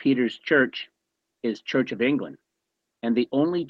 Peters church is Church of England and the only